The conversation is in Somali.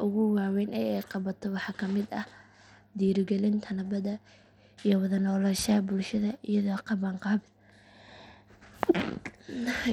ugu waaweyn ee ay qabato waxaa ka mid ah dhiirrigelinta nabadda iyo wada noolaanshaha bulshada